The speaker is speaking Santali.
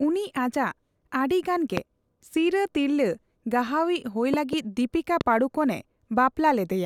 ᱩᱱᱤ ᱟᱡᱟᱜ ᱟᱹᱰᱤ ᱜᱟᱱ ᱜᱮ ᱥᱤᱨᱟᱹ ᱛᱤᱨᱞᱟᱹ ᱜᱟᱦᱟᱣᱤᱪ ᱦᱳᱭ ᱞᱟᱹᱜᱤᱫ ᱫᱤᱯᱤᱠᱟ ᱯᱟᱰᱩᱠᱳᱱ ᱮ ᱵᱟᱯᱞᱟ ᱞᱮᱫᱮᱭᱟ